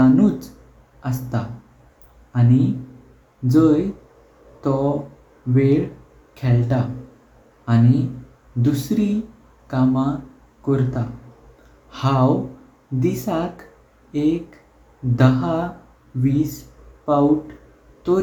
अस्तां आनी जाय तो वेल खेलता। आनी दुसरी कामां कोरता हांव दिसाक एक धा विस पावथ